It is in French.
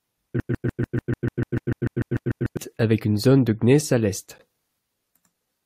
Le avec une zone de gneiss à l'est.